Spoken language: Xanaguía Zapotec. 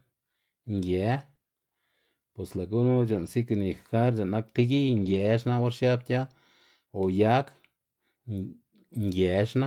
nge bos lë' gunu c̲h̲u'nn signifikar c̲h̲ik nak tib giy nge xna or xiab gia o yan nge xna.